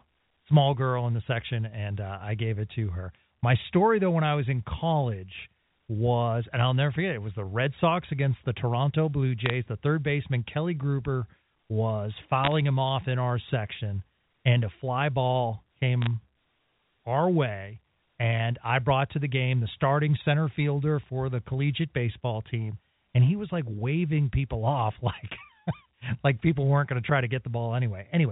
small girl in the section, and uh, I gave it to her. My story, though, when I was in college was, and I'll never forget it, it was the Red Sox against the Toronto Blue Jays. The third baseman, Kelly Gruber, was fouling him off in our section, and a fly ball came our way. And I brought to the game the starting center fielder for the collegiate baseball team. And he was like waving people off, like, like people weren't going to try to get the ball anyway. Anyway,